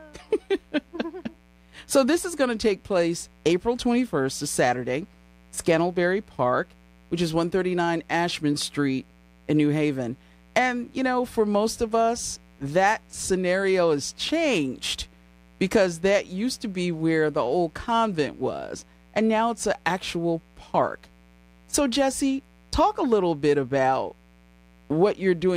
So this is going to take place April 21st, to Saturday, Scantlebury Park, which is 139 Ashmun Street in New Haven. And, you know, for most of us, that scenario has changed because that used to be where the old convent was, and now it's an actual park. So, Jesse, talk a little bit about what you're doing